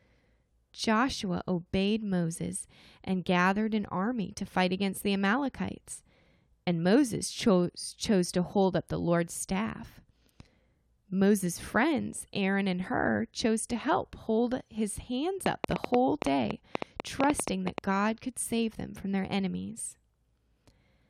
Joshua obeyed Moses and gathered an army to fight against the Amalekites, and Moses chose, chose to hold up the Lord's staff. Moses' friends, Aaron and Hur, chose to help hold his hands up the whole day, trusting that God could save them from their enemies